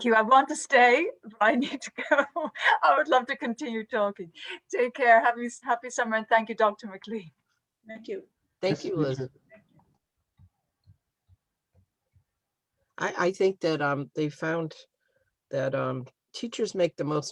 you. I want to stay, but I need to go. I would love to continue talking. Take care. Happy, happy summer. And thank you, Dr. McLean. Thank you. Thank That's you, Elizabeth. I, I think that um, they found that um, teachers make the most